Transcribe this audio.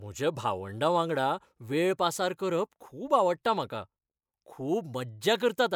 म्हज्या भावंडां वांगडा वेळ पासार करप खूब आवडटा म्हाका. खूब मज्जा करतात